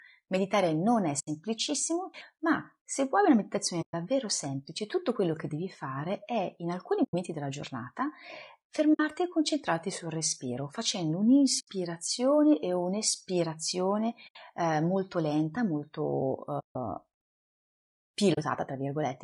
Meditare non è semplicissimo, ma se vuoi una meditazione davvero semplice, tutto quello che devi fare è in alcuni momenti della giornata fermarti e concentrarti sul respiro, facendo un'inspirazione e un'espirazione eh, molto lenta, molto eh, pilotata, tra virgolette,